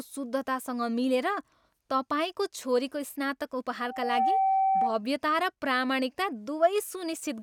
शुद्धतासँग मिलेर, तपाईँको छोरीको स्नातक उपहारका लागि भव्यता र प्रामाणिकता दुवै सुनिश्चित